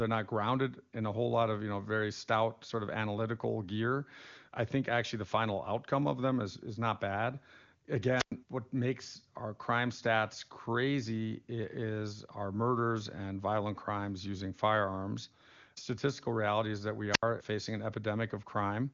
they're not grounded in a whole lot of, you know, very stout sort of analytical gear, I think actually the final outcome of them is is not bad. Again, what makes our crime stats crazy is our murders and violent crimes using firearms. Statistical reality is that we are facing an epidemic of crime